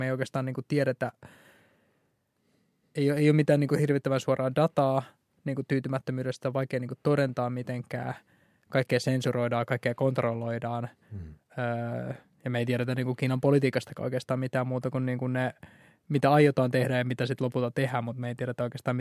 me ei oikeastaan niin kuin tiedetä, ei, ei ole mitään niin kuin hirvittävän suoraa dataa niin kuin tyytymättömyydestä, vaikea niin kuin todentaa mitenkään. Kaikkea sensuroidaan, kaikkea kontrolloidaan. Hmm. Öö, ja me ei tiedetä niin kuin Kiinan politiikasta oikeastaan mitään muuta kuin, niin kuin ne mitä aiotaan tehdä ja mitä sitten lopulta tehdään, mutta me ei tiedetä oikeastaan